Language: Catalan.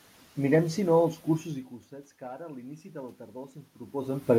Mirem si no els cursos i cursets que ara a l'inici de la tardor se'ns proposen per